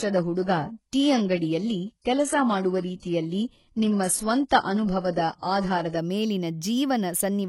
ಹುಡುಗ ಟೀ ಅಂಗಡಿಯಲ್ಲಿ ಕೆಲಸ ಮಾಡುವ ರೀತಿಯಲ್ಲಿ ನಿಮ್ಮ ಸ್ವಂತ ಅನುಭವದ ಆಧಾರದ ಮೇಲಿನ ಜೀವನ